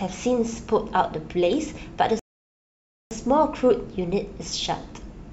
have since put out the blaze but the small crude unit is shut